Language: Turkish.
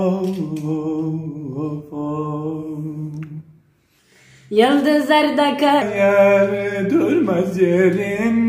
Yıldızlar da kayar durmaz yerinde